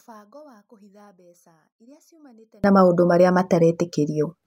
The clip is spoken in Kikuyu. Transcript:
Mũbango wa kũhitha mbeca iria ciumanĩte na maũndũ arĩa matetĩkĩrĩtio.